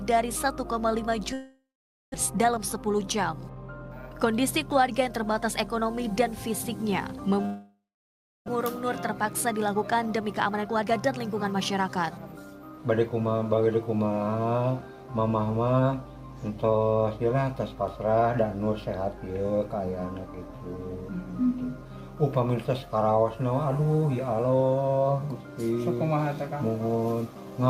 dari 1,5 juta viewers dalam 10 jam. Kondisi keluarga yang terbatas ekonomi dan fisiknya membuat mengurung Nur terpaksa dilakukan demi keamanan keluarga dan lingkungan masyarakat. Badai badekuma, badai mama, mama, untuk jelas atas pasrah dan nur sehat ya kayak anak itu hmm. uh pemirsa sekarawas no aduh ya Allah gusti mohon